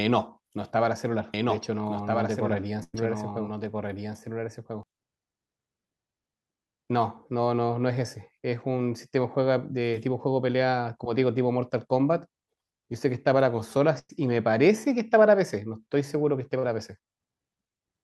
no, no está para celular. De hecho, no, no te correría en celular ese juego. No, no, no, no es ese. Es un sistema de, juega- de tipo juego pelea, como te digo, tipo Mortal Kombat. Yo sé que está para consolas y me parece que está para PC. No estoy seguro que esté para PC.